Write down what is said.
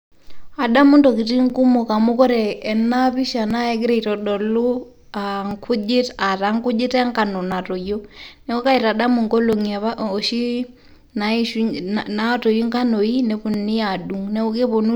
adamu intokitin kumok amu ore ena pisha naa kegira aitodolu inkujit aa nkujit enkano natoyio. neeku kaitadamu inkolong'i oshi naatoyu inganoi, nepuonunui aadung'nepuonunui